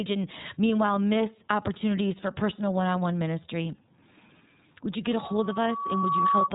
and meanwhile miss opportunities for personal one-on-one ministry. Would you get a hold of us and would you help